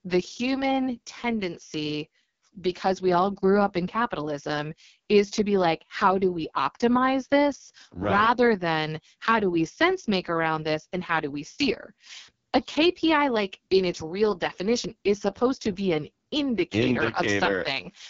the human tendency because we all grew up in capitalism is to be like how do we optimize this right. rather than how do we sense make around this and how do we steer a KPI like in its real definition is supposed to be an indicator, indicator. of something.